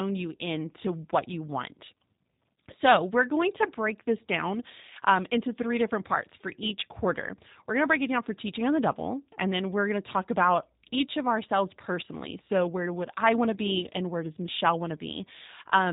you in to what you want. So, we're going to break this down um, into three different parts for each quarter. We're going to break it down for teaching on the double, and then we're going to talk about each of ourselves personally. So, where would I want to be, and where does Michelle want to be? Um,